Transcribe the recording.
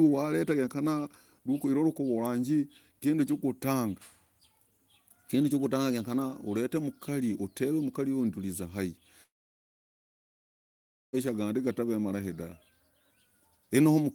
waletegenyekanah. tukavorajii kinduu yakutangah genyekana ulet mkarii uteve mkarii huyu utulii zahaii mang'ana gaandii utamanyah dahv naivah